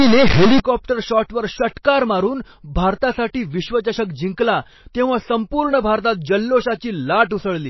Helicopter शॉटवर षटकार मारून भारतासाठी विश्वचषक जिंकला तेव्हा संपूर्ण भारतात जल्लोषाची लाट उसळली.